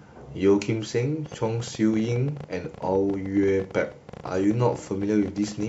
Yeo Kim Seng Chong Siew Ying and Au Yue Pak are you not familiar with these